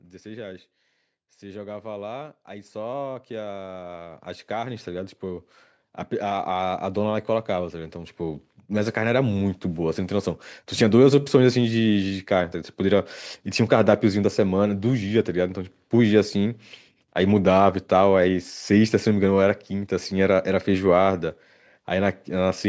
dezesseis reais. Você jogava lá, aí só que a, as carnes, tá ligado? Tipo, a, pe- a, a a dona lá que colocava, tá ligado? Então, tipo, mas a carne era muito boa, você não tem noção. Tu tinha duas opções, assim, de, de carne, tá ligado? Você poderia... E tinha um cardápiozinho da semana, do dia, tá ligado? Então, tipo, por dia, assim, aí mudava e tal. Aí sexta, se não me engano, ou era quinta, assim, era, era feijoada. Aí na, na